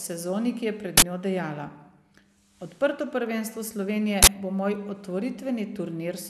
sezoni, ki je pred njo dejala: "Odprto prvenstvo Slovenije bo moj otvoritveni turnir